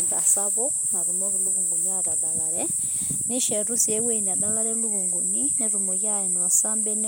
sapuk natumoki ilikunguni atadalare nishetu si eweji nadalare ilikunguni netumoki ainosa ibenek